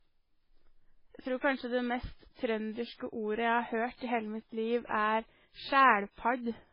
jeg tror kanskje det mest trønderske ordet jeg har hørt i hele mitt liv, er skjælpadd